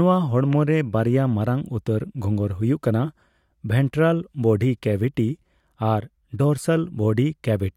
ᱦᱚᱲᱢᱚ ᱨᱮ ᱵᱟᱨᱭᱟ ᱢᱟᱨᱟᱝ ᱩᱛᱟᱹᱨ ᱜᱷᱚᱸᱜᱚᱨ ᱦᱩᱭᱩᱜ ᱠᱟᱱᱟ ᱵᱷᱮᱱᱴᱨᱟᱞ ᱵᱚᱰᱤ ᱠᱮᱵᱷᱤᱴᱤ ᱟᱨ ᱰᱚᱨᱥᱟᱞ ᱵᱚᱰᱤ ᱠᱮᱵᱷᱤᱴᱤ